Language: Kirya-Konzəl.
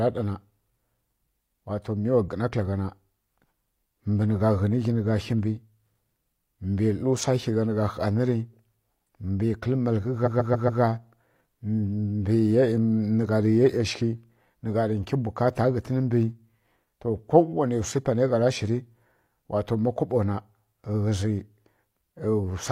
ɗa na wa to mǝ wa gǝna kǝlǝgha mbǝ ghǝnǝ ghyi na mbaw hyi mbǝ mǝ tlǝri swa hya nǝ gha nǝ mbwa hyiri mba kǝl malaghi na gha yaa yausghǝ na gha hari kǝyǝ bukata ghǝtǝn mbǝ ko wa na swa pa nǝ gha hya ra shǝrǝ ma kobo na ghǝzǝ swa